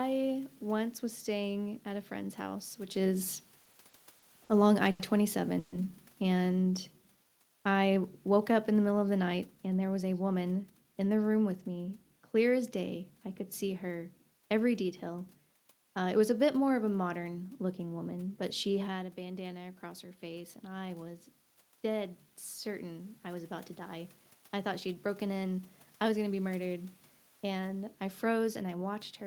I once was staying at a friend's house, which is along I 27. And I woke up in the middle of the night and there was a woman in the room with me, clear as day. I could see her, every detail. Uh, it was a bit more of a modern looking woman, but she had a bandana across her face, and I was dead certain I was about to die. I thought she'd broken in, I was going to be murdered. And I froze and I watched her,